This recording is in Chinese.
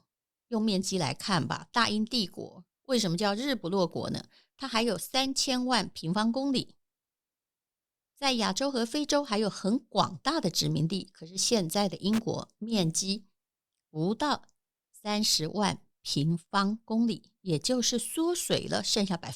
用面积来看吧，大英帝国。为什么叫日不落国呢？它还有三千万平方公里，在亚洲和非洲还有很广大的殖民地。可是现在的英国面积不到三十万平方公里，也就是缩水了，剩下百